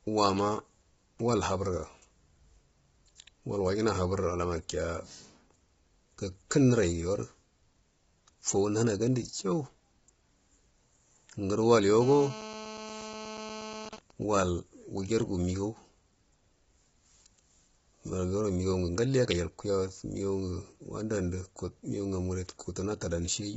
wama wal habrga wau wajina habnə ga adama kia gakənurai yorə fou nanagandu jau nguru walyogo wal wugergu migau wal wugergu migau ngə donai ngatte yegurshal kayaga migau ngu wandandə migan ngamure kutu natadan. Shiyayiju